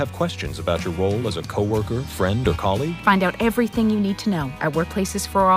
have questions about your role as a coworker, friend, or colleague? Find out everything you need to know at